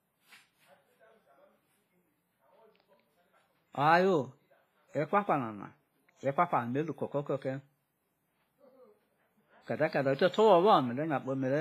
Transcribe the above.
ha yo he ekwakwa nena yo ekwakwa no me re lu koke ko ke kede kede u te to owo wo me re nya kpo